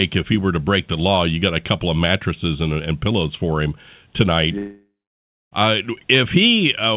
If he were to break the law, you got a couple of mattresses and, and pillows for him tonight. uh, if he uh,